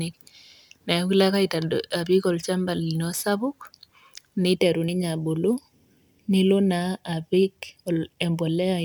Neaku ilo ake apik ochamba lino sapuk, neiteru ninye abulu, nilo naa apik empolea